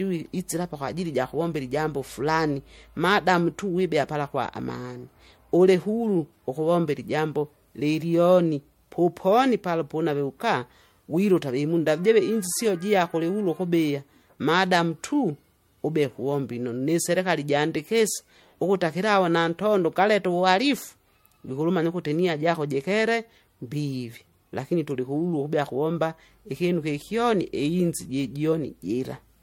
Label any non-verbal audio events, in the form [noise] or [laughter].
tweliwe isila apa kwajili jakuvombera ijambo furani, madamu tu wibea pala kwa amani. Ulihuru ukuvombera ijambo, lilyoni pupono pala pounave ukaa, wiruta vimunda ajive inzi sio jiako uruhuru ukubiya, madamu tu ubea kuwomba inonu, niserekali jandikisi ukuti akilawa nantondo ukaleta uwarifu, [noise] vukulumanya ukuti inia jako jekele! mbivi. Lakini tulikuhudua ubya kuwomba, ikinu kikyoni einzi jijoni jira.